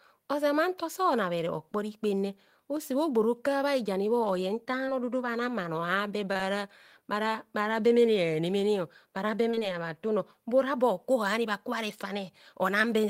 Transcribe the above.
ozama nto sona bhere okpor rikpem osobho ogboro ka bhahijani bhor oyen nta ano dudu bhana bhanor ȧbe bara bhara bemene á nemene bara bemene habha tuno bova be oku nhani bhaku bha refane ona be